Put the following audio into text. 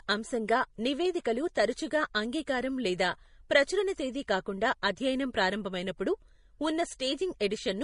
అంశంగా, నివేదికలు తరచుగా అంగీకారం లేదా ప్రచురణ తేదీ కాకుండా అధ్యయనం ప్రారంభమైనప్పుడు ఉన్న స్టేజింగ్ ఎడిషన్ను